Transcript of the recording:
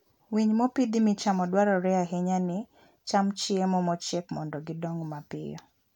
Winy mopidhi michamo dwarore ahinya ni cham chiemo mochiek mondo gidong mapiyo.